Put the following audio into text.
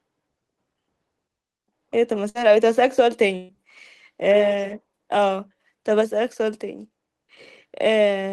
ايه طب ما سهله قوي طب اسالك سؤال تاني اه اه طب اسالك سؤال تاني أه...